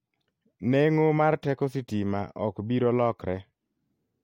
Neng'o mar teko sitima ok biro lokre.